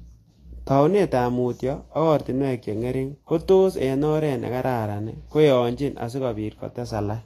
Taunet ap muutyo ak oratunwek cheng'ering' ko tos eg oret nekararan koyianchi asigobit kotes alak.